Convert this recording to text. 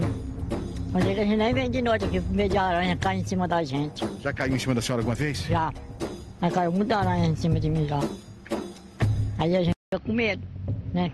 Mas é que a gente nem vem de noite aqui, medo de aranha cai em cima da gente. Já caiu em cima da senhora alguma vez? Já. Aí caiu muita aranha em cima de mim já. Aí a gente fica com medo, né? Que as aranhas